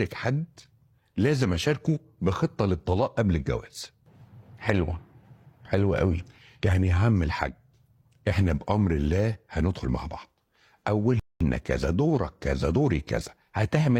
حد لازم اشاركه بخطه للطلاق قبل الجواز حلوه حلوه قوي يعني يا عم الحاج احنا بامر الله هندخل مع بعض اولنا كذا دورك كذا دوري كذا هتعمل